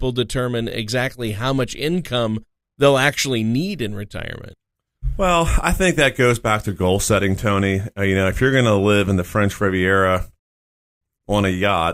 determine exactly how much income they'll actually need in retirement? Well, I think that goes back to goal setting, Tony. Uh, you know, if you're going to live in the French Riviera on a yacht,